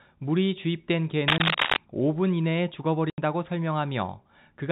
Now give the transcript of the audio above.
물이 주입된 개는 5분 이내에 죽어버린다고 설명하며 그